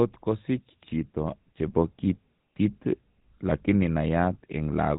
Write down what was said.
kosich chito chepokitit lakini naiyat eng'